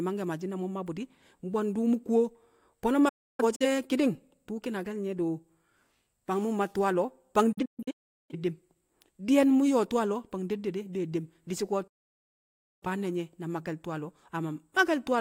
mangkẹ ma shi̱ na mu̱ mma bu̱ di̱ mbwe̱ndu̱ mu̱ nkuwo, fo̱no̱ ma tu̱u̱ a lo̱o̱ ko̱ she̱ ki̱di̱n tu̱u̱ ki̱nake̱l nye̱ do mbwang mu̱ mma tu̱u̱ a lo̱o̱, fang deddede be̱e̱ dem, Di̱ye̱n mu̱ nyo̱o̱ tu̱u̱ a lo̱o̱ fang deddede be̱e̱ dem, di̱ shi̱ ko̱ kwaan ne̱ nye̱ na makke̱l tu̱u̱ a lo̱o̱. Amma makke̱l tu̱u̱ a